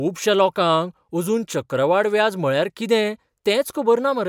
खुबश्या लोकांक अजून चक्रवाड व्याज म्हळ्यार कितें तेंच खबर ना मरे.